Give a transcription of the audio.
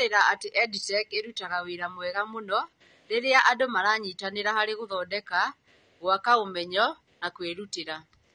Kũũmĩrĩria atĩ EdTech ĩrutaga wĩra wega mũno rĩrĩa andũ maranyitanĩra harĩ gũthondeka, gũthondeka, gwaka ũmenyo, na kwĩrutĩra.